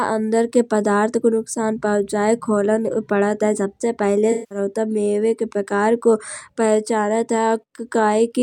अंदर के पदार्थ को नुकसान पहुंचाए खोलन पड़त है। सबसे पहले सर्वोत्तम मेवे के प्रकार को पहचानत है।